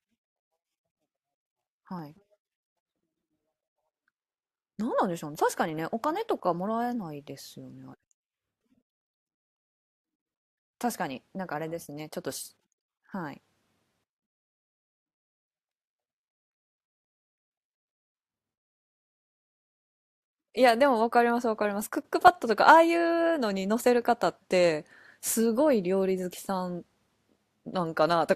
はい。何なんでしょうね。確かにね、お金とかもらえないですよね、確かになんかあれですね。ちょっとし、はい。いや、でもわかります、わかります。クックパッドとか、ああいうのに載せる方って、すごい料理好きさんなんかなと